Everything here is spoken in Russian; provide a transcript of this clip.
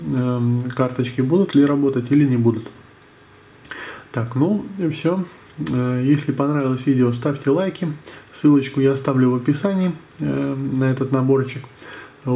э, карточки будут ли работать или не будут. Так, ну и все. Э, если понравилось видео, ставьте лайки. Ссылочку я оставлю в описании э, на этот наборчик.